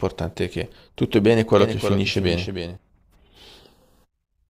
l'importante è che tutto è bene quello che finisce bene.